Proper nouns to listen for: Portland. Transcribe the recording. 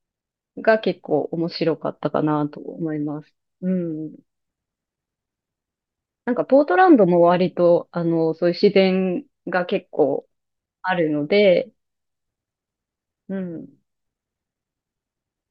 が結構面白かったかなと思います。うん。なんかポートランドも割と、あの、そういう自然が結構あるので、うん。